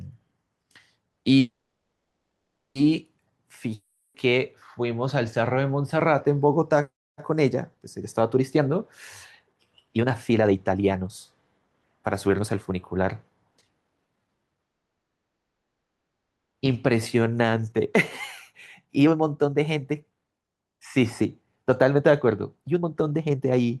y fíjate que fuimos al Cerro de Monserrate en Bogotá con ella, pues ella estaba turisteando, y una fila de italianos para subirnos al funicular. Impresionante. Y un montón de gente, sí, sí, totalmente de acuerdo. Y un montón de gente ahí